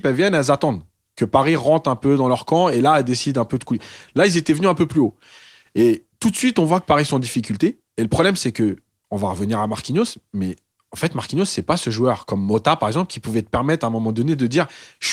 elles viennent, elles attendent que Paris rentre un peu dans leur camp, et là, elles décident un peu de couler. Là, ils étaient venus un peu plus haut. Et tout de suite, on voit que Paris sont en difficulté. Et le problème, c'est que, on va revenir à Marquinhos, mais en fait, Marquinhos, c'est pas ce joueur comme Mota, par exemple, qui pouvait te permettre à un moment donné de dire Je